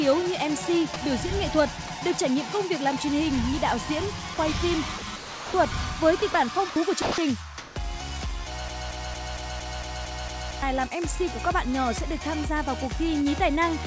khiếu như MC, biểu diễn nghệ thuật, được trải nghiệm công việc làm truyền hình như đạo diễn, quay phim, kỹ thuật với kịch bản phong phú của chương trình. tài làm MC của các bạn nhỏ sẽ được tham gia vào cuộc thi Nhí Tài Năng